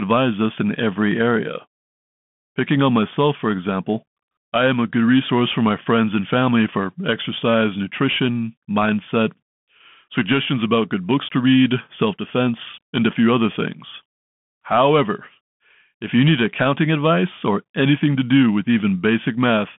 advise us in every area. Picking on myself, for example, I am a good resource for my friends and family for exercise, nutrition, mindset, suggestions about good books to read, self defense, and a few other things. However, if you need accounting advice or anything to do with even basic math,